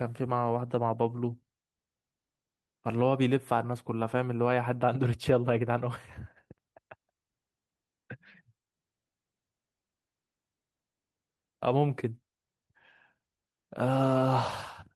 في مع واحده مع بابلو فاللي هو بيلف على الناس كلها فاهم اللي هو اي حد عنده ريتش يلا يا جدعان اه ممكن آه